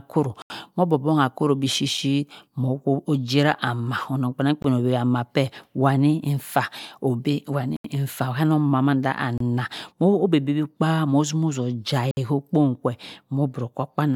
akoroh mho bhongha bhongha akoroh bi shi mho jerah amha onong kpenangkpen ojerah amha kwe wani nfah obey owani nfah ohana mmha manda nnah mho bhobe bhi kpa mho zhino zho hey okpon kwe moh biroh kho